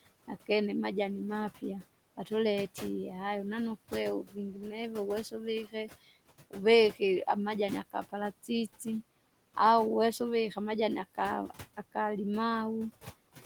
nakene majani mapya, vatuletie haya unanu ukweu vinginevyo uwesa uvihe, uvikili amajani akapalatsisi, au uese uvike amajani akawa- akalimau,